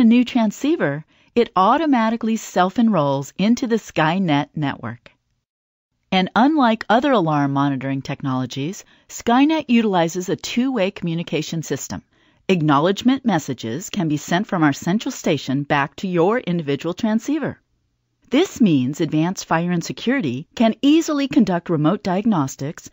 a new transceiver, it automatically self enrolls into the Skynet network. And unlike other alarm monitoring technologies, Skynet utilizes a two way communication system. Acknowledgement messages can be sent from our central station back to your individual transceiver. This means Advanced Fire and Security can easily conduct remote diagnostics